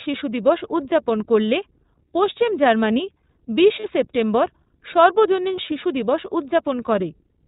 শিশু দিবস উদ্‌যাপন করলে, পশ্চিম জার্মানি বিশে সেপ্টেম্বর সার্বজনীন শিশু দিবস উদ্‌যাপন করে।